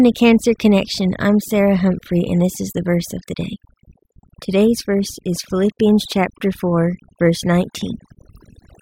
to Cancer Connection. I'm Sarah Humphrey, and this is the verse of the day. Today's verse is Philippians chapter 4, verse 19.